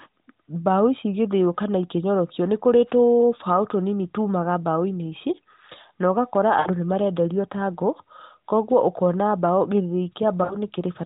mbaũ ici ĩgĩthĩyo kana ikĩnyorokio, nĩ kũrĩ tũbaũ tũnini tumaga mbaũ-inĩ ici, na ũgakora andũ nĩ marenderio ta ngũ, koguo ũkona mbaũ, gĩthĩi kĩa mbaũ nĩ kĩrĩ